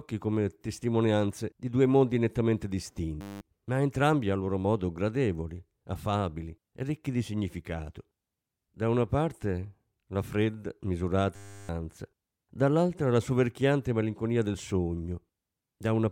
occhi come testimonianze di due mondi nettamente distinti, ma entrambi a loro modo gradevoli, affabili e ricchi di significato. Da una parte la fredda, misurata eleganza, dall'altra la soverchiante malinconia del sogno, da una